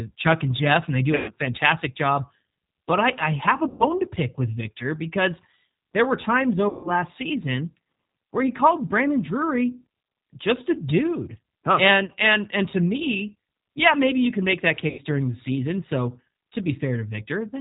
Chuck and Jeff, and they do yep. fantastic job. But I, I have a bone to pick with Victor because there were times over last season where he called Brandon Drury just a dude. Huh. And and and to me, yeah, maybe you can make that case during the season. So to be fair to Victor, then